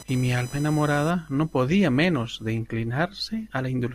y mi alma enamorada no podía menos de inclinarse a la